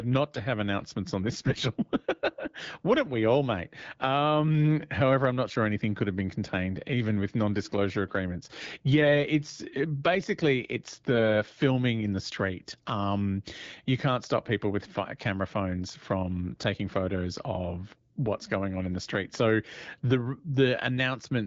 not to have announcements on this special, wouldn't we all, mate? Um, however, I'm not sure anything could have been contained, even with non-disclosure agreements. Yeah, it's basically it's the filming in the street. Um, you can't stop people with fi- camera phones from taking photos of what's going on in the street. So the the announcements